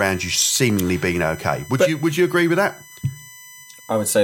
around you seemingly being okay. Would but, you would you agree with that? I would say